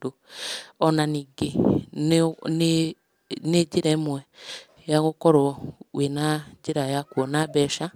ona ningĩ nĩ njĩra ĩmwe ya gũkorwo wĩna njĩra ya kũona mbeca